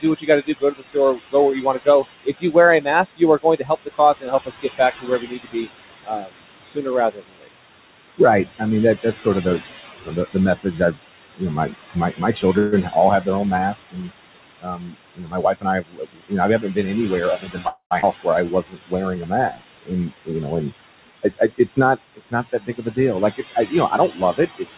do what you got to do go to the store go where you want to go if you wear a mask you are going to help the cause and help us get back to where we need to be um, sooner rather than later Right. I mean that that's sort of the you know the, the message I've you know my to my my children all have their own mask and um, you know, my wife and I, have, you know, I haven't been anywhere other than my house where I wasn't wearing a mask. And you know, and I, I, it's not it's not that big of a deal. Like it, I, you know, I don't love it. It feels